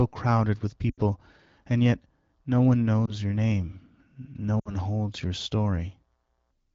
crowded with people, and yet no one knows your name. No one holds your story.